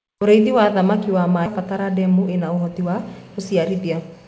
ũrĩithi wa thamakĩ wa maĩ ũrabatara ndemu ina ũhoti wa gũciarithia